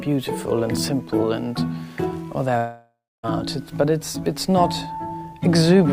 beautiful and simple and or oh, their art, it's, but it's, it's not exuberant.